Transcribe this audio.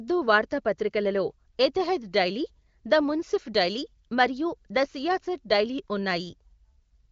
ఉర్దూ వార్తాపత్రికలలో ఎతెహాద్ daily, the Munsif daily మరియు ద సియాసత్ డైలీ ఉన్నాయి.